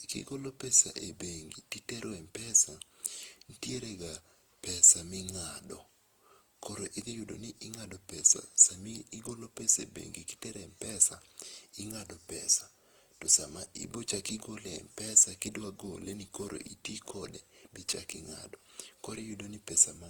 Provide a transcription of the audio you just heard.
,ki igolo pesa e bengi ti itero e mpesa nitiere ga pesa mi ingado koro idhi yudo ni ing'ado pesa saa ma igolo pesa e bengi ki itero mpesa ing'ado pesa to saa ma ibiro chako igole e mpesa ki idwa gole ni mondo koro iti kode be ichako ing'ado koro iyudo ni pesa